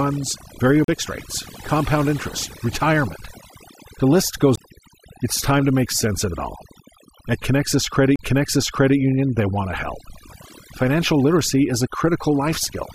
funds, variable fixed rates, compound interest, retirement. The list goes It's time to make sense of it all. At Connexus Credit Union, they want to help. Financial literacy is a critical life skill,